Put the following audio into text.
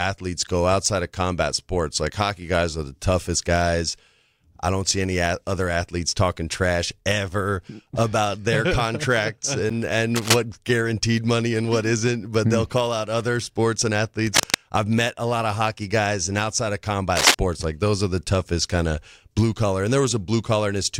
athletes go outside of combat sports, like hockey guys are the toughest guys. I don't see any a- other athletes talking trash ever about their contracts and, and what guaranteed money and what isn't, but they'll hmm. call out other sports and athletes. I've met a lot of hockey guys and outside of combat sports, like those are the toughest kind of blue collar. And there was a blue collarness to